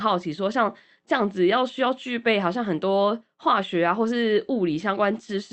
好奇，说像这样子要需要具备好像很多化学啊或是物理相关知识